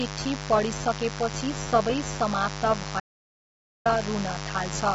चिठी पढिसकेपछि सबै समाप्त रुन थाल्छ।